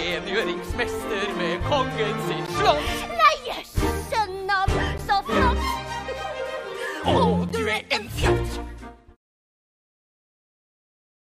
rengjøringsmester med kongen sin slåss. Nei, jøsse navn, så flott! Å, du er en